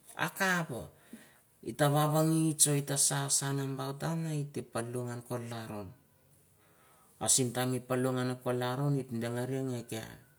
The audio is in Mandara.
akapa i ta vavangits o ita sa sa nambaut an ite palo ngan ko lalron. A sim taim e palo ngan ko lalron it dengari nge kea